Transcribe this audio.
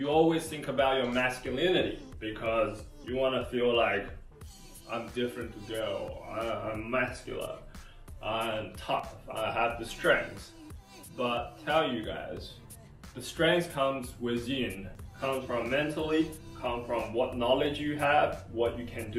always think about your masculinity because you want to feel like I'm different to Joe. I, am masculine. I'm tough. I have the strength. But tell you guys, the strength comes within, comes from mentally, Comes from what knowledge you have, what you can